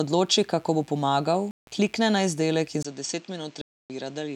odloči, kako bo pomagal, klikne na izdelek in za deset minut rezervira